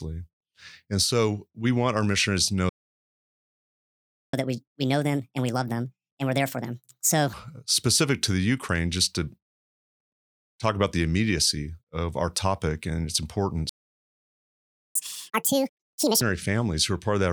And so we want our missionaries to know that we, we know them and we love them and we're there for them. So, specific to the Ukraine, just to talk about the immediacy of our topic and its importance, our two key missionary families who are part of that